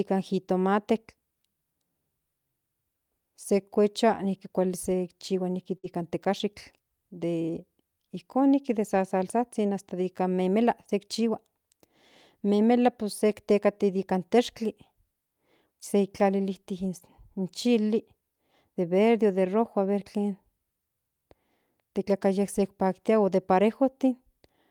ika jitomate se kuechua se ikchihua nijki de ika tekashikl ijkon de ika sasalsazhin hasta de ika memela tikchihua in memela pues se tekati nika in teshkli se ijtlalilijti in chili de verde de rojo de tlen de tlakaye se paktia o de parejotin